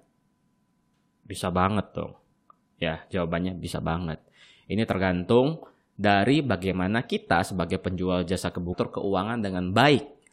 bisa banget dong. Ya, jawabannya bisa banget. Ini tergantung dari bagaimana kita sebagai penjual jasa kebugaran mengatur keuangan dengan baik